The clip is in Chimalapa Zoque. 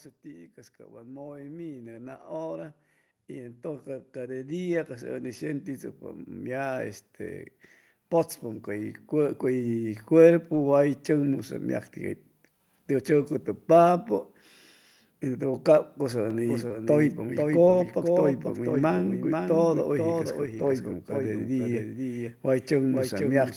tiu cabs ca wa muwe minu na ura y entonces ca de dia sentí tsucpa ya putspay ca cuerpu ya way chucmusaam yacti cay chicutupapu entu cab cusa uni tuypa ni cupac tuypa ni mancuy tudu uyje tuypa ca de dia way chuc musaam yacti.